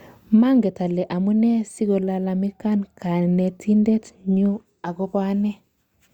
"Manget ale amune sikolalamikani Kanetindet nyu agobo ane